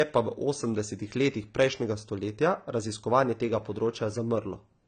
pa v osemdesetih letih prejšnjega stoletja raziskovanje tega področja zamrlo.